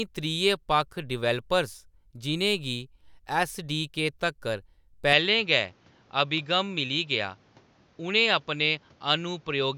त्रिये-पक्ख developers जिʼनें गी SDK तक्कर पैह्‌‌‌लें गै अभिगम मिली गेआ, उʼनें अपने अनुप्रयोगें